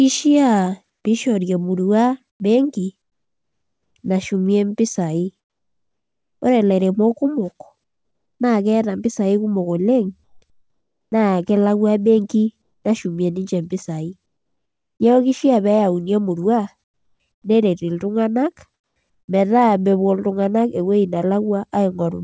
Kishiaa piishori emurua benki nashumie mpisaai ore ilairemok kumok naa keeta mpisaai kumok oleng' naa kelakua benki nashumie ninche mpisaai neeku kishiaa pee eyauni emurua neyau iltunganak, metaa mepuo iltunganak ewueji nelakua aing'oru